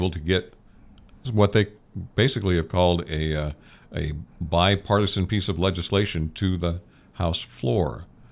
able to get what they basically have called a uh, a bipartisan piece of legislation to the House floor.